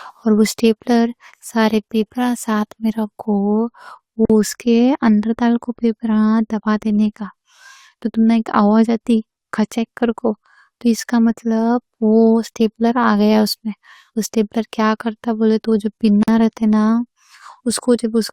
اور وہ سٹیپلرہ، سارے پیپراں ساتھ میں رکھو، وہ اس کے اندر ڈال کو پیپراں دبا دینے کا۔ تو تم نا ایک آواز آتی، کچک کرکو، تو اس کا مطلب وہ سٹیپلر آگیا ہے اس میں۔ وہ سٹیپلرہ کیا کرتا بولے تو، جو پنہ رہتے نا، اس کو جب اس